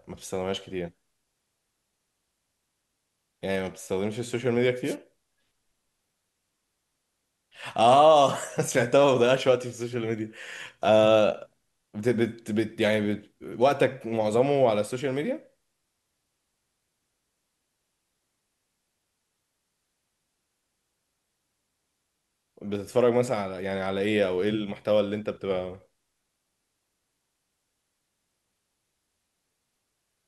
ما بتستخدمهاش كتير يعني ما بتستخدمش السوشيال ميديا كتير اه سمعتها ما بضيعش وقتي في السوشيال ميديا آه بت بت بت يعني بت وقتك معظمه على السوشيال ميديا بتتفرج مثلا على يعني على ايه او ايه المحتوى اللي انت بتبقى